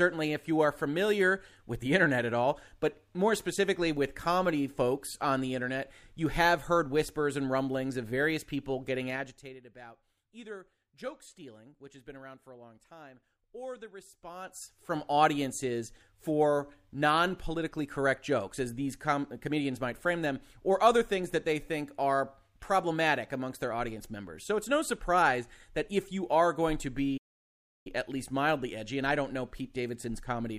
certainly, if you are familiar with the internet at all, but more specifically with comedy folks on the internet, you have heard whispers and rumblings of various people getting agitated about either joke stealing, which has been around for a long time, or the response from audiences for non politically correct jokes, as these com- comedians might frame them, or other things that they think are problematic amongst their audience members. So it's no surprise that if you are going to be at least mildly edgy, and I don't know Pete Davidson's comedy